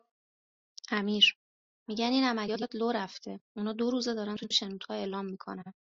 امیر: میگن این عملیات لو رفته اونا دو روزه دارن تو شنودها اعلام میکنن